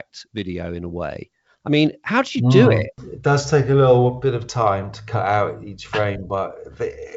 video in a way. I mean, how do you do mm. it? It does take a little bit of time to cut out each frame, but